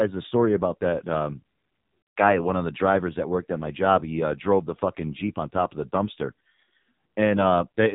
guys the story about that um, guy, one of the drivers that worked at my job. He uh, drove the fucking jeep on top of the dumpster, and uh, they,